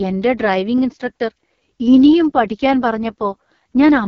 എന്‍റെ driving instructor ഇനിയും പഠിക്കാന്‍ പറഞ്ഞപ്പോ ഞാൻ